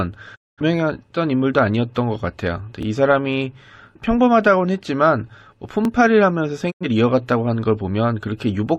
유명했던 인물도 아니었던 것 같아요. 이 사람이 평범하다고는 했지만 뭐 폰팔이를 하면서 생계를 이어갔다고 하는 걸 보면 그렇게